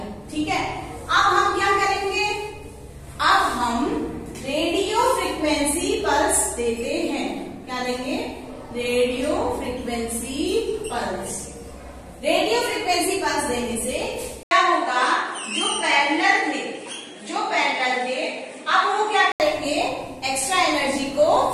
ठीक है अब हम क्या करेंगे अब हम रेडियो फ्रिक्वेंसी पल्स देते हैं क्या देंगे radio frequency pulse radio frequency pulse देने से क्या होगा जो पैरेलल थे जो पैरेलल थे अब वो क्या करेंगे